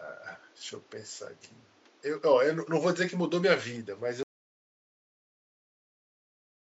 deixa eu pensar aqui. Eu, ó, eu não não vou dizer que mudou minha vida, mas é